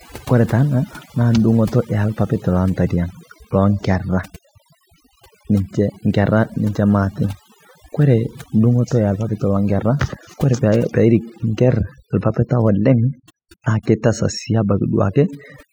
kore anaa naa ndungotoo ee lpapit le nkeraa, kore